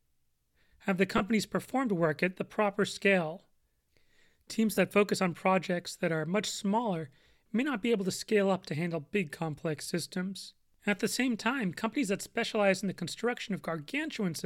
Have the companies performed work at the proper scale? Teams that focus on projects that are much smaller may not be able to scale up to handle big complex systems. At the same time, companies that specialize in the construction of gargantuan